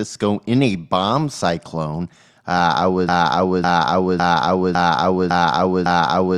Francisco in a bomb cyclone uh, I was